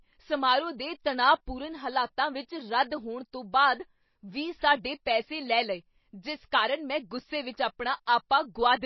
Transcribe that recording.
ਸਮਾਰੋਹ ਦੇ ਤਣਾਅਪੂਰਨ ਹਾਲਤਾਂ ਵਿੱਚ ਰੱਦ ਹੋਣ ਤੋਂ ਬਾਅਦ ਵੀ ਸਾਡੇ ਪੈਸੇ ਲੈ ਲਏ ਜਿਸ ਕਾਰਨ ਮੈਂ ਗੁੱਸੇ ਵਿਚ ਆਪਣਾ ਆਪਾ ਗੁਆ